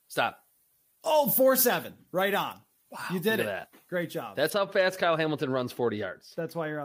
Stop. Oh, four seven. Right on. Wow, you did it. That. Great job. That's how fast Kyle Hamilton runs 40 yards. That's why you're on